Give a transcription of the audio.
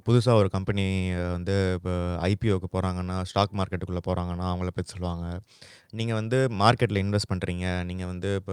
புதுசாக ஒரு கம்பெனி வந்து இப்போ ஐபிஓக்கு போகிறாங்கன்னா ஸ்டாக் மார்க்கெட்டுக்குள்ளே போகிறாங்கன்னா அவங்கள பற்றி சொல்லுவாங்க நீங்கள் வந்து மார்க்கெட்டில் இன்வெஸ்ட் பண்ணுறீங்க நீங்கள் வந்து இப்போ